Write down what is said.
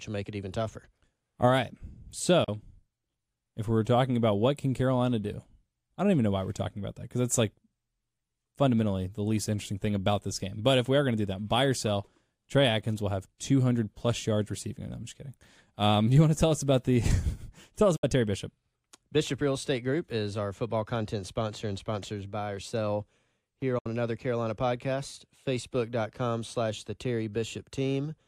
will make it even tougher. All right, so if we are talking about what can Carolina do, I don't even know why we're talking about that because that's like fundamentally the least interesting thing about this game. But if we are going to do that, buy or sell, Trey Atkins will have 200 plus yards receiving. no, I'm just kidding. Um, you want to tell us about the tell us about Terry Bishop? Bishop Real Estate Group is our football content sponsor and sponsors buy or sell here on another Carolina podcast. Facebook.com slash the Terry Bishop team